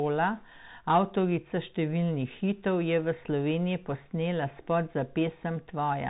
Šola, avtorica številnih hitov, je v Sloveniji posnela spot za pesem Tvoja.